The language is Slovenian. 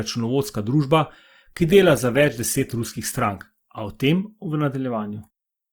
računovodska družba, ki dela za več deset ruskih strank, a o tem v nadaljevanju.